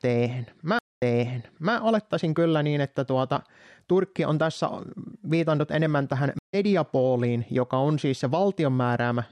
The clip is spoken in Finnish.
Mä olettaisin kyllä niin, että tuota, Turkki on tässä viitannut enemmän tähän mediapooliin, joka on siis se valtion määräämä